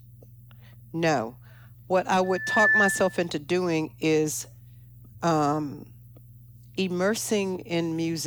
No. What I would talk myself into doing is um, immersing in